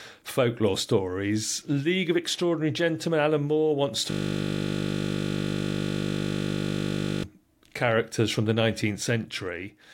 folklore stories. League of Extraordinary Gentlemen. Alan Moore wants to characters from the 19th century.